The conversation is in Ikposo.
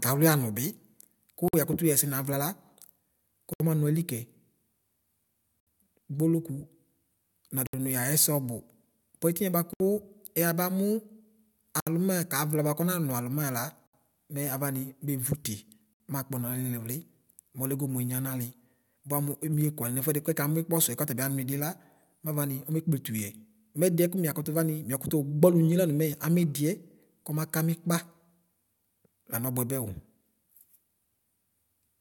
anʋ bi kʋ yakʋtʋ xɛsɛ navla la kɔmanʋ ayɩli kɛ gbʋlokʋ nadʋ nʋ yaxɛsɛ ɔbʋ bʋa ɩtimiɛ bʋakʋ ayabamʋ alma kavla bʋakɔnanʋ alma la mɛ avani mevʋtɩ makpʋna niliʋli mɔlɛ goo nʋ enya nali bʋa mʋ mɩekʋalɛ nɛfʋɛdi kɛkamʋ ɩkpɔsɔɛ kɔtabɩ anʋ ɩdɩla mavanɩ ɔmekple mɛdɩɛ kʋ malʋtʋ ʋanɩ makʋtʋ ɔbgɔ alʋ nyie lanʋ mɛ amidɩɛ kɔmakamɩ ɩkpa lanɔbʋɛbɛo.